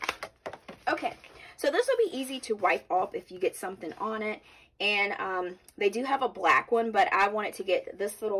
Okay, so this will be easy to wipe off if you get something on it. And um, they do have a black one, but I wanted to get this little